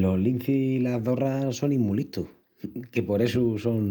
Los lincis i las zorras sonin mu listus, que por essu son